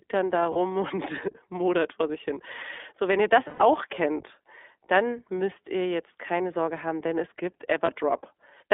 dann da rum und modert vor sich hin. So, wenn ihr das auch kennt, dann müsst ihr jetzt keine Sorge haben, denn es gibt Everdrop.